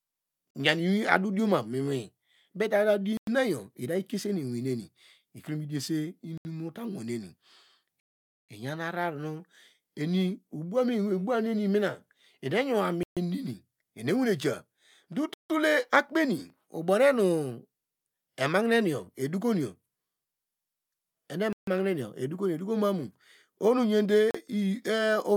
do adinayo idamikiose eni iwiriene ikre mediyesa inum mutany woneni iyan arara nu obowam neni mina eni eyo amin nini eni ewone ja do utul le akpe ini ubow nu enu ema hine edokoyo eno ema hine edokom oho nu oyande